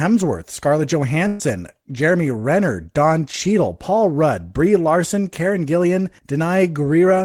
Hemsworth, Scarlett Johansson, Jeremy Renner, Don Cheadle, Paul Rudd, Brie Larson, Karen Gillan, Danai Gurira,